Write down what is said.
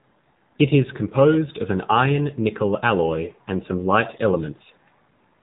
It is composed of an iron-nickel alloy and some light elements.